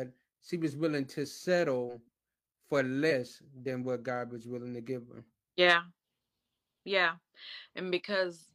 she was willing to settle for less than what God was willing to give her. Yeah. Yeah. And because